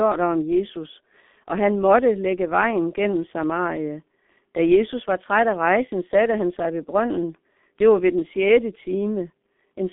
der om Jesus, og han måtte lægge vejen gennem Samarie. Da Jesus var træt af rejsen, satte han sig ved brønden. Det var ved den 6. time. En